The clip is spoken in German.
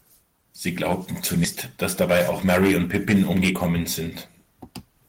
Sie glauben zunächst, dass dabei auch Merry und Pippin umgekommen sind.